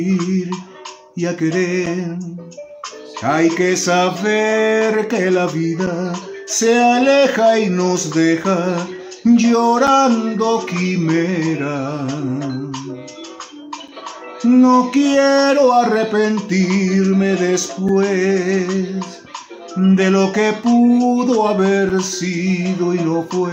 vivir y a querer. Hay que saber que la vida se aleja y nos deja llorando quimera. No quiero arrepentirme después de lo que pudo haber sido y lo